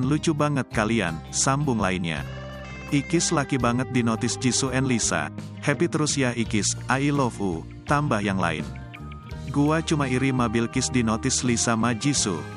lucu banget kalian, sambung lainnya. Ikis laki banget di notis Jisoo and Lisa. Happy terus ya Ikis, I love you, tambah yang lain. Gua cuma iri mabil kis di notis Lisa ma Jisoo,